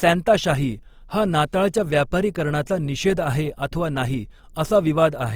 सॅंताशाही हा नाताळच्या व्यापारीकरणाचा निषेध आहे अथवा नाही, असा विवाद आहे.